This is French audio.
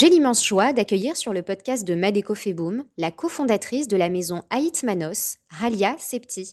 l'immense joie d'accueillir sur le podcast de Madeko Feboum la cofondatrice de la maison Aït Manos, Ralia Septi.